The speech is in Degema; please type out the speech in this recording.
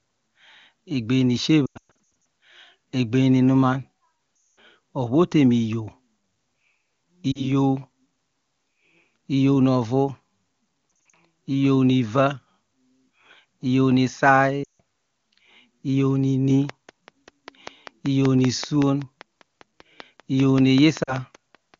egbein nu ishieva egbein nu inunam ovo te mu iyow iyow iyow nu ovu iyow nu iva iyow nu isay iyow nu ini iyow nu iswon iyow nu iyisa